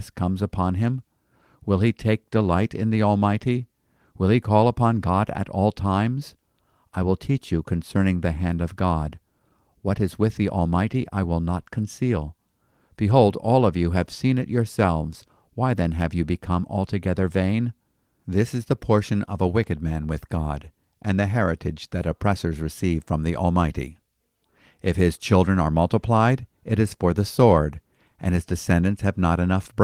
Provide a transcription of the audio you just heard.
comes upon him? Will he take delight in the Almighty? Will he call upon God at all times? I will teach you concerning the hand of God. What is with the Almighty I will not conceal. Behold, all of you have seen it yourselves. Why then have you become altogether vain? This is the portion of a wicked man with God and the heritage that oppressors receive from the Almighty. If his children are multiplied, it is for the sword, and his descendants have not enough